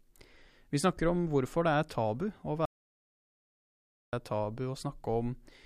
Vi snakker om hvorfor det er tabu å være det er tabu å snakke om